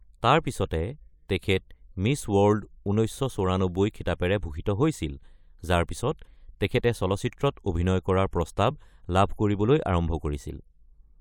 তাৰ পিছতে তেখেত মিচ্ ৱৰ্ল্ড ১৯৯৪ খিতাপেৰে ভূষিত হৈছিল, যাৰ পিছত তেখেতে চলচিত্ৰত অভিনয় কৰাৰ প্ৰস্তাৱ লাভ কৰিবলৈ আৰম্ভ কৰিছিল।